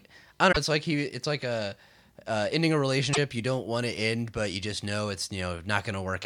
I It's like he. It's like a. Uh, ending a relationship you don't want to end, but you just know it's you know not going to work